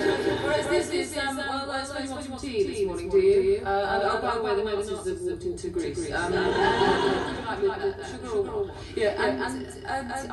Whereas this is, um, well, I suppose you want some tea this morning, do you? Uh, and oh, by the way, the Nazis have walked into Greece. Um, what would you like with that? Sugar or what? Yeah, and, and